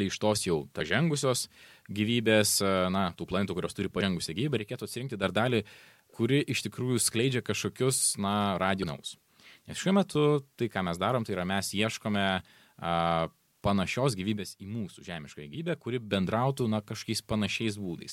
iš tos jau, pažengusios gyvybės, na, tų planetų, kurios turi pažengusią gyvybę, reikėtų atsirinkti dar dalį, kuri iš tikrųjų skleidžia kažkokius, na, radio signalus. Nes šiuo metu tai, ką mes darom, tai yra mes ieškome a, panašios gyvybės į mūsų žemiškąją gyvybę, kuri bendrautų, na, kažkokiais panašiais būdais.